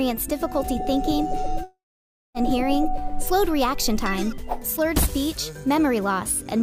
difficulty thinking, and hearing, slowed reaction time, slurred speech, memory loss, and